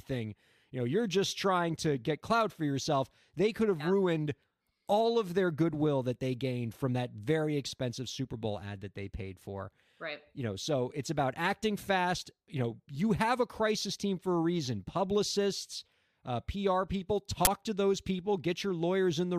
anything you know, you're just trying to get cloud for yourself. They could have yeah. ruined all of their goodwill that they gained from that very expensive Super Bowl ad that they paid for. Right. You know, so it's about acting fast. You know, you have a crisis team for a reason. Publicists, uh, PR people, talk to those people, get your lawyers in the